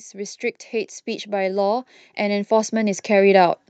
restrict hate speech by law and enforcement is carried out